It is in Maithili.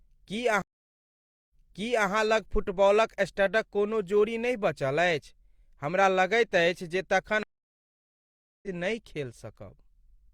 की अहाँ लग फुटबॉलक स्टडक कोनो जोड़ी नहि बचल अछि? हमरा लगैत अछि जे तखन नहि खेल सकब ।